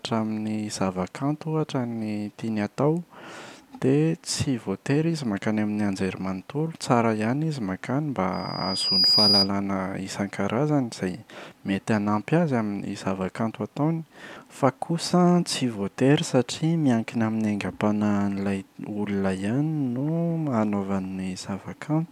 amin’ny zava-kanto ohatra ny tiany atao, dia tsy voatery izy mankany amin’ny anjery manontolo. Tsara ihany izy mankany mba ahazoany fahalalana isan-karazany izay mety hanampy azy amin’ny zava-kanto ataony fa kosa an tsy voatery satria miankina amin’ny aingam-panahin’ilay olona ihany no anaovany zava-kanto